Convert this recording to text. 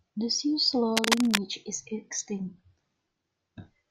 The Siuslaw language is extinct.